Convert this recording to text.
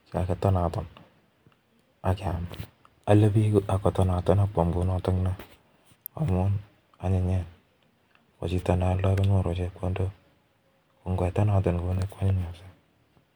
Che amii biiik Che kakiton aton. ame biik.si gobit kobiyo